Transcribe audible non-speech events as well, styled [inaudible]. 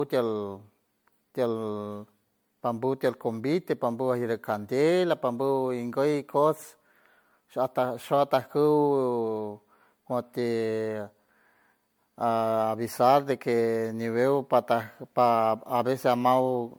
tield, [hesitation] tield pambu tiel combite pambu ajrien tiel candela pambu inguey ikojts sho atajku moti [hesitation] a- avisar de que ñiwew pataj paj a veces amaw